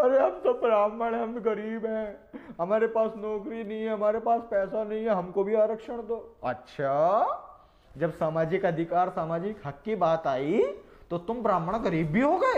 अरे हम तो ब्राह्मण हैं हम गरीब हैं हमारे पास नौकरी नहीं है हमारे पास पैसा नहीं है हमको भी आरक्षण दो अच्छा जब सामाजिक अधिकार सामाजिक हक की बात आई तो तुम ब्राह्मण गरीब भी हो गए